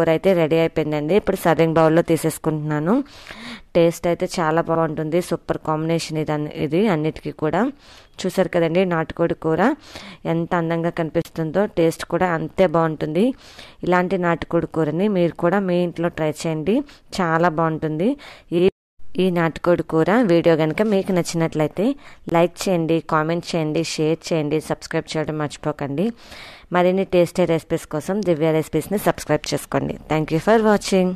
అయితే రెడీ అయిపోయిందండి ఇప్పుడు సర్వింగ్ బౌల్లో తీసేసుకుంటున్నాను టేస్ట్ అయితే చాలా బాగుంటుంది సూపర్ కాంబినేషన్ ఇది ఇది అన్నిటికీ కూడా చూసారు కదండి నాటుకోడి కూర ఎంత అందంగా కనిపిస్తుందో టేస్ట్ కూడా అంతే బాగుంటుంది ఇలాంటి నాటుకోడి కూరని మీరు కూడా మీ ఇంట్లో ట్రై చేయండి చాలా బాగుంటుంది ఈ ఈ నాటుకోడి కూర వీడియో కనుక మీకు నచ్చినట్లయితే లైక్ చేయండి కామెంట్ చేయండి షేర్ చేయండి సబ్స్క్రైబ్ చేయడం మర్చిపోకండి మరిన్ని టేస్టీ రెసిపీస్ కోసం దివ్య రెసిపీస్ని సబ్స్క్రైబ్ చేసుకోండి థ్యాంక్ యూ ఫర్ వాచింగ్